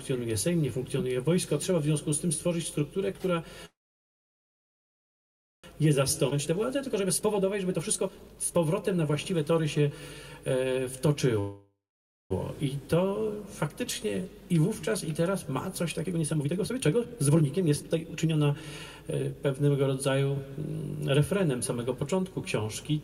funkcjonuje Sejm, nie funkcjonuje wojsko. Trzeba w związku z tym stworzyć strukturę, która je zastąpi, przejąć tę władzę, tylko żeby spowodować, żeby to wszystko z powrotem na właściwe tory się e, wtoczyło. I to faktycznie i wówczas, i teraz ma coś takiego niesamowitego w sobie, czego zwornikiem jest tutaj uczyniona e, pewnego rodzaju mm, refrenem samego początku książki,